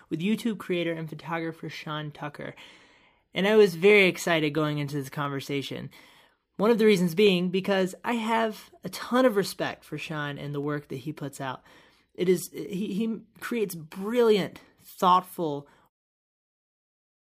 with YouTube creator and photographer Sean Tucker. And I was very excited going into this conversation. One of the reasons being because I have a ton of respect for Sean and the work that he puts out. It is he, he creates brilliant, thoughtful, well executed,